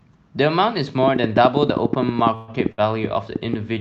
the amount is more than double the open market value of the individual